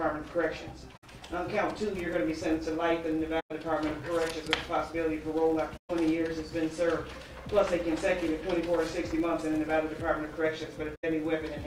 Department of Corrections. On count two, you're going to be sentenced to life in the Nevada Department of Corrections with the possibility of parole after 20 years has been served, plus a consecutive 24 to 60 months in the Nevada Department of Corrections for a deadly weapon